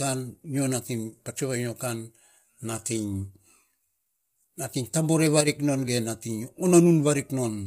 kan, patsu vanyo kan nating tabore varile non ge o nanun